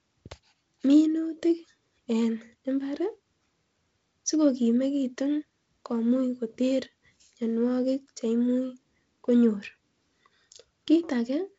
minutik en imbar ih siko kimegitu komuch koter mianiuek cheimuch konyor kit age